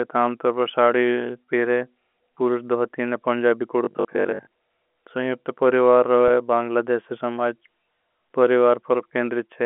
ते। आमतर पर साड़ी पेरे पुरुष दोहती ने पंजाबी कुड़तो पेरे। परिवार रहवे बांग्लादेशी समाज परिवार केंद्रित छे